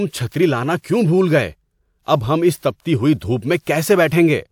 چھتری لانا کیوں بھول گئے؟ اب ہم اس تپتی ہوئی دھوپ میں کیسے بیٹھیں گے؟